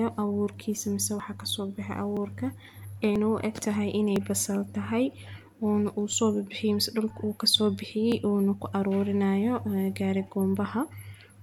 awuurkiisa. Masa waxa ka soo bixa awoorka ee nuug u eg tahay inay bas al tahay oo na u soo biibismi dhulka uu ka soo bixiyay uuna ku aruri nayo gaarigoon baha